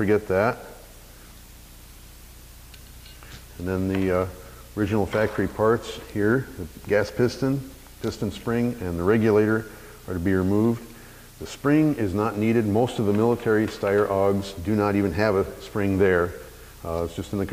forget that. And then the uh, original factory parts here, the gas piston, piston spring, and the regulator are to be removed. The spring is not needed. Most of the military Steyr AUGs do not even have a spring there. Uh, it's just in the